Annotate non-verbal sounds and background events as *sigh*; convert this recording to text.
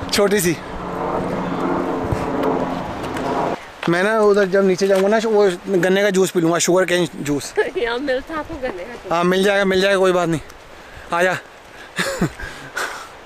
*laughs* छोटी सी मैं ना उधर जब नीचे जाऊँगा ना वो गन्ने का जूस पी लूँगा शुगर कैन जूस मिलता आपको तो गन्ने का हाँ मिल जाएगा मिल जाएगा कोई बात नहीं आजा